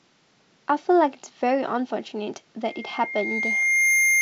I feel like it's very unfortunate that it happened